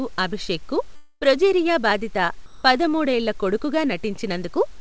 అభిషేక్కు progeria బాధిత పదమూడు ఏళ్ల కొడుకుగా నటించినందుకు,